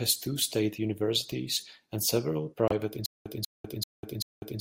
has two state universities and several private